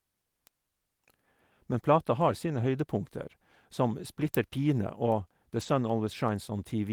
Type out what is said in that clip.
Men plata har sine høydepunkter, som «Splitter pine» og «The Sun Always Shines on TV».